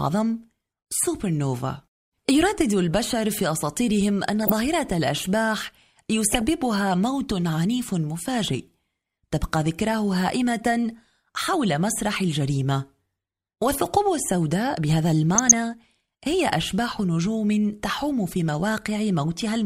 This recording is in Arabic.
الأعظم سوبر نوفا يردد البشر في أساطيرهم أن ظاهرة الأشباح يسببها موت عنيف مفاجئ تبقى ذكراه هائمة حول مسرح الجريمة والثقوب السوداء بهذا المعنى هي أشباح نجوم تحوم في مواقع موتها